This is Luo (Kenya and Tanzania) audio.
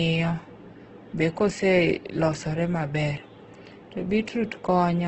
be koselosore maber. To beetroot konyo